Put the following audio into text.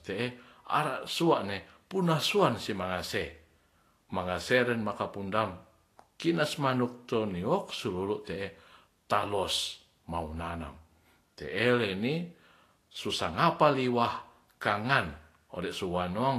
te'e ara sua'ne puna suan si mangase mangaseren maka pundam kinas manuk toneok sululute'e talos maunanam te'e leni susangapa liwah kangan ore suwanong